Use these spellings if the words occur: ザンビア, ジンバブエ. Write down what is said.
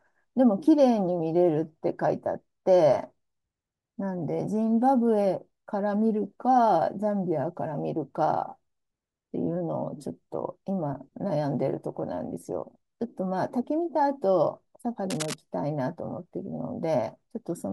でも綺麗に見れるって書いてあって、なんで、ジンバブエから見るか、ザンビアから見るかっていうのをちょっと今悩んでるとこなんですよ。ちょっとまあ、滝見た後、サファリも行きたいなと思ってるので、ちょっとそ